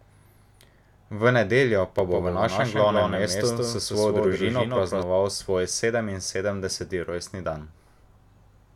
V nedeljo pa bo v našem glavnem mestu s svojo družino praznoval svoj sedeminsedemdeseti rojstni dan.